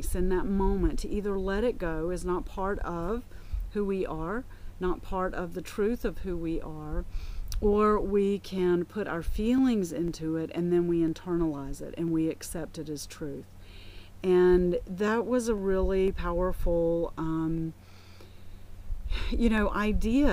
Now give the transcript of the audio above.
in that moment to either let it go is not part of who we are, not part of the truth of who we are, or we can put our feelings into it and then we internalize it and we accept it as truth. And that was a really powerful, um, you know, idea